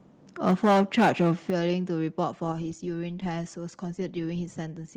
a fourth charge of failing to report for his urine test was considered during his sentencing